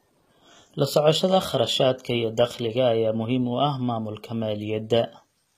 La socoshada kharashaadka iyo dakhliga ayaa muhiim u ah maamulka maaliyadda.